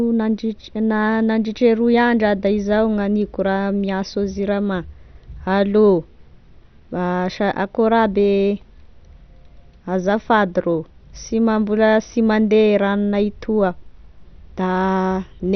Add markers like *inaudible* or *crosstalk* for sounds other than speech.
nandritr- na- nandritra e roy andro iaho da izao gn'aniko raha mianso e zirama Allô *hesitation* as- akôry aby e azafady rô sy mamb- sy mande ragnognay toa da